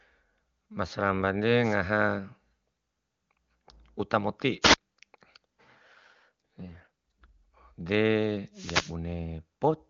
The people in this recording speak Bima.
ma serambande ngaha uta moti de ya buni